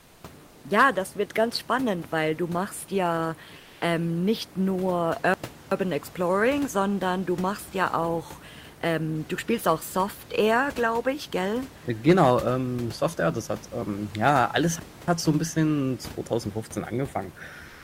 Ja, das wird ganz spannend, weil du machst ja ähm, nicht nur Urban Exploring, sondern du machst ja auch, ähm, du spielst auch Soft Air, glaube ich, gell? Äh, genau, ähm, Soft Air, das hat, ähm, ja, alles hat so ein bisschen 2015 angefangen.